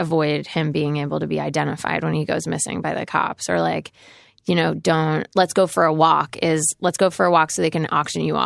avoid him being able to be identified when he goes missing by the cops, or like, you know, don't let's go for a walk is let's go for a walk so they can auction you